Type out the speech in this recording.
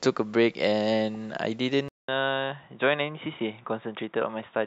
took a break and I didn't uh join any c_c_a concentrated on my